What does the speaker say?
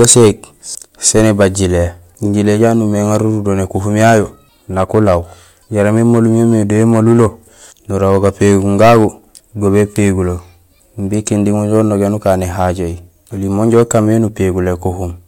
gaséég sén ébaj jilé jilé jaju nuñumé éŋar urudo nékuhum yayu nak ulaaw jaraam émalum yaamé do émalulo nuraaw gapégum gagu go bépégulo imbi kindi ujoow unogéén ukaan éhajohi oli mé inja ukaan mé nupégul ékuhum.